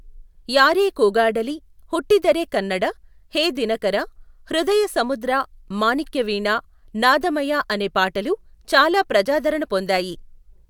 యారే కూగాడలి, హుట్టిదరె కన్నడ, హే దినకర, హృదయ సముద్ర , మాణిక్యవీణా, నాదమయ అనే పాటలు చాలా ప్రజాదరణ పొందాయి.